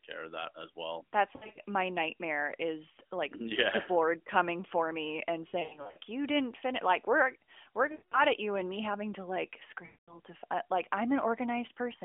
care of that as well. That's like my nightmare is like yeah. the board coming for me and saying like you didn't finish. Like we're we're audit you, and me having to like scramble to f- uh, like I'm an organized